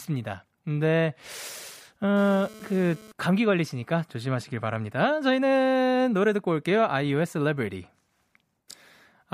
있습니다. 근데 어, 그, 감기 걸리시니까 조심하시길 바랍니다. 저희는 노래 듣고 올게요. 아이유의 Celebrity.